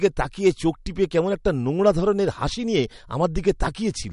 তাকিয়ে চোখ টিপে কেমন একটা নোংরা ধরনের হাসি নিয়ে আমার দিকে তাকিয়ে ছিল।